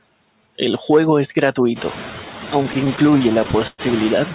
El juego es gratuito, aunque incluye la posibilidad de